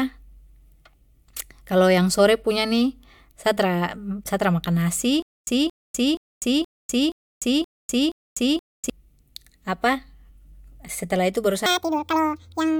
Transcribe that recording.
Kalau yang sore punya ni sa tra- sa tra makan nasi, setelah itu baru sa tidur. Kalo yang